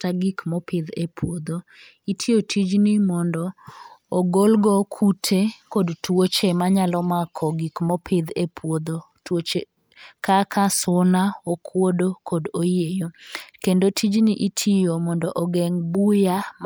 gik mopidh e puodho. Itiyo tijni mondo ogol go kute kod tuoche manyalo mako gik mopidh e puodho .Tuoche kaka suna, okuodo kod oyieyo kendo tijni itiiyo mondo ogeng' buya